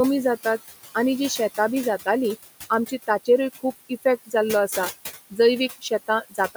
कमी जातात आनी जी शेतां बी जाताली आमची ताचेरूय खूब इफेक्ट जाल्लो आसा जैवीक शेतां